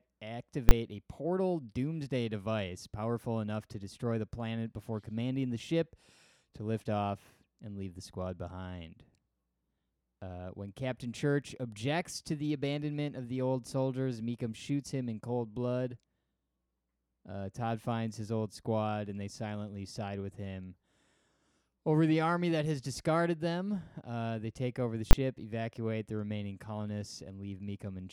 activate a portal doomsday device powerful enough to destroy the planet before commanding the ship to lift off and leave the squad behind. Uh, when Captain Church objects to the abandonment of the old soldiers, Mekum shoots him in cold blood. Uh, Todd finds his old squad and they silently side with him. Over the army that has discarded them, uh, they take over the ship, evacuate the remaining colonists, and leave Mekum and